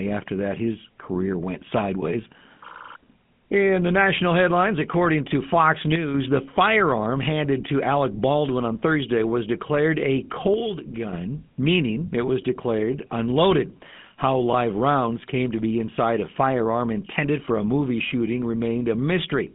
after that, his career went sideways. In the national headlines, according to Fox News, the firearm handed to Alec Baldwin on Thursday was declared a cold gun, meaning it was declared unloaded. How live rounds came to be inside a firearm intended for a movie shooting remained a mystery.